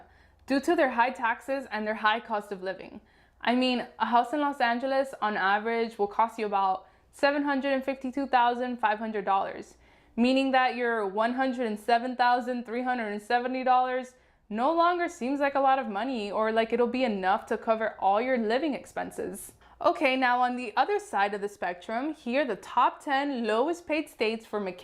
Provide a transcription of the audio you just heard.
due to their high taxes and their high cost of living. I mean, a house in Los Angeles on average will cost you about $752,500, meaning that your $107,370 no longer seems like a lot of money or like it'll be enough to cover all your living expenses. Okay, now on the other side of the spectrum, here are the top 10 lowest paid states for